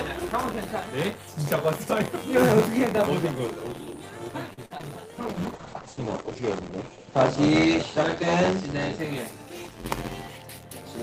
아니 형은 괜찮아. 네? 진짜 껐어요? 야, 어떻게 해? 나 어디 거야? 어디 거야? 형, 형. 잠깐만, 어떻게 얻은 거야? 다시 시작된 진의 생일.